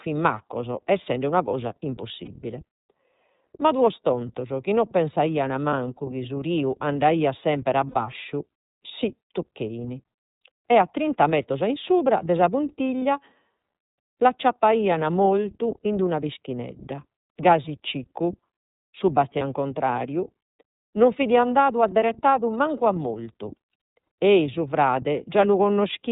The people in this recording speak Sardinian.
fin maccos, essende una cosa impossibile. Ma duos tontos chi no pensaian mancu chi su riu andaiat sempre a basciu si tucchein. E a trinta metros a in subra de sa puntiglia, l'acciappaian mortu in una pischinedda. Gasi Cicu, su Bastiancontrariu, no fit andadu adderettadu mancu a mortu ei su frade già lu connoschiat